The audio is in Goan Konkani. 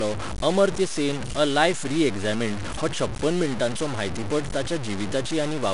'Amartya Sen a life reexamined' हो छप्पन मिण्टांचो म्हायतीपट ताच्या जिविताची आनी